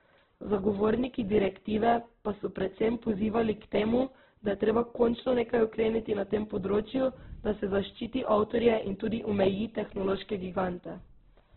Zagovorniki direktive pa so predvsem pozivali k temu, da je treba končno nekaj ukreniti na tem področju, da se zaščiti avtorje in tudi omeji tehnološke gigante.